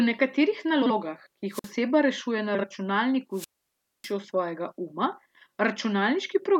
nekaterih nalogah, ki oseba rešuje na računalniku svojega uma, računalniški